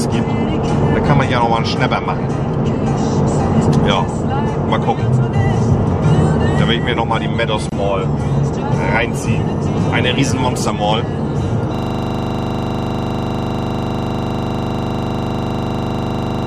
gibt. Da kann man ja nochmal einen Schnapper machen. Ja, mal gucken. Da will ich mir nochmal die Meadows Mall reinziehen. Eine riesen Monster Mall.